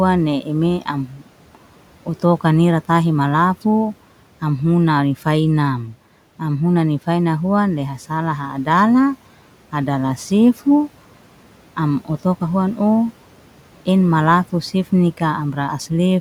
huanni ime, am utoka nira tahimalafu. am huna am fainam. Am hunani faina huan, lehasalaha dalah adalah sefu, am otuka huan, en malafu sifnika amra